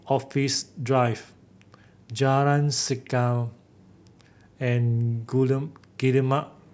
Office Drive Jalan Segam and